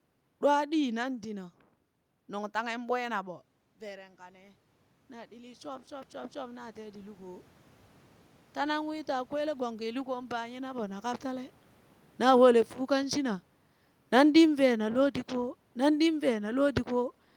ɗwaa ɗii nan dina, nungtahen ɓweena ɓo veeren kanee naa ɗilii shop shop shop shop naa tee di lukoo tanan wii taa kweelegong kii lukoo baan nyinaɓo na kaptale, naa wolee fuu kan shina nan ɗin vee na loo di lukoo, nan ɗin vee na loo di ko